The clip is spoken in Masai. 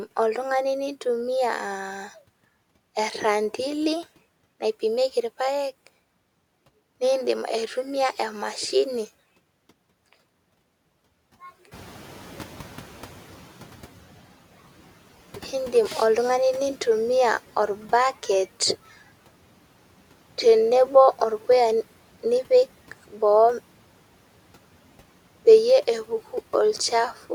oltung'ani nintumia erantili naipimikie irpaek nidim aitumia emashini. Idim oltung'ani nintumia orbacket tenebo orpuya nipik boo peyie epuku olchafu